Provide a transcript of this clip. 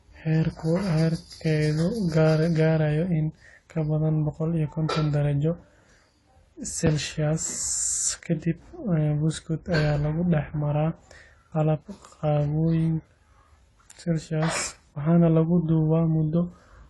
heerkulkeedu gaarayo in ka badan boqol iyo konton darajo Celsius waxaana lagu dubaa muddo